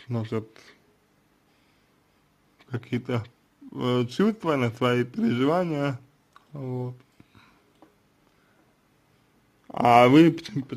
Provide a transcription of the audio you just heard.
значит, какие-то э, чувства, на свои переживания, вот. А вы